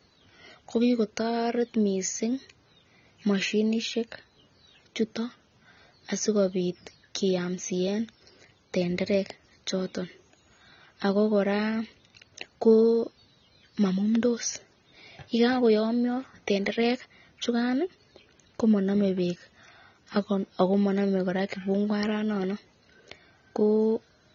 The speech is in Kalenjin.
kiyamsi